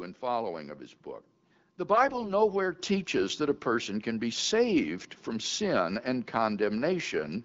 and following of his book. The Bible nowhere teaches that a person can be saved from sin and condemnation